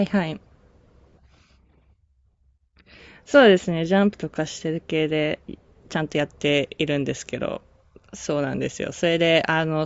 いはい。そうですね。ジャンプとかしてる系で、ちゃんとやっているんですけど。そうなんですよ。それで、あの、